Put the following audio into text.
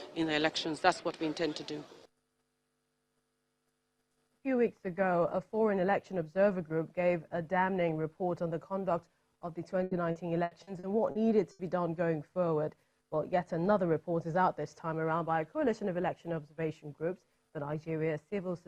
in the elections. That's what we intend to do few weeks ago, a foreign election observer group gave a damning report on the conduct of the 2019 elections and what needed to be done going forward. Well, yet another report is out this time around by a coalition of election observation groups, the Nigeria Civil